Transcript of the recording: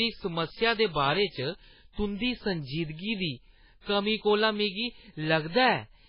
समस्या दे बारे च तुंʼदी संजीदगी दी कमी कोला मिगी लगदा ऐ